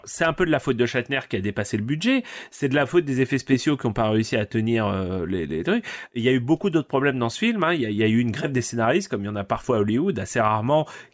c'est un peu de la faute de Shatner qui a dépassé le budget, c'est de la faute des effets spéciaux qui n'ont pas réussi à tenir euh, les, trucs. Il y a eu beaucoup d'autres problèmes dans ce film. Hein. Il, y a, eu une grève des scénaristes, comme il y en a parfois à Hollywood, assez rarement,